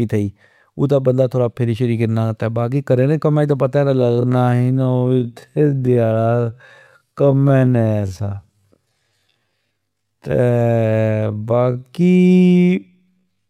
تھئی اتے بندا تھوڑا پھر تھری کنا ۔باقی کرہ نے کمہز پتا نے لگنا آکھی نا او دیاڑہ کمہ نا سا ۔تہ باقی